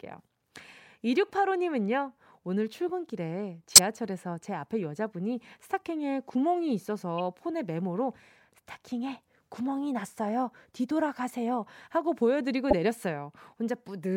2685님은요. 오늘 출근길에 지하철에서 제 앞에 여자분이 스타킹에 구멍이 있어서 폰에 메모로 스타킹에 구멍이 났어요. 뒤돌아가세요. 하고 보여드리고 내렸어요. 혼자